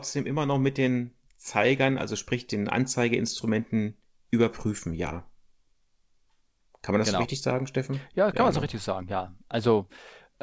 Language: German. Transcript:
trotzdem immer noch mit den Zeigern, also sprich den Anzeigeinstrumenten überprüfen, ja. Kann man das genau. so richtig sagen, Steffen? Ja, kann ja, man so genau. richtig sagen, ja. Also